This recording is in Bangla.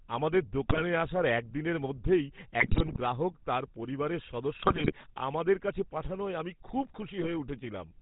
আমাদের দোকানে আসার একদিনের মধ্যেই একজন গ্রাহক তাঁর পরিবারের সদস্যদের আমাদের কাছে পাঠানোয় আমি খুব খুশি হয়ে উঠেছিলাম।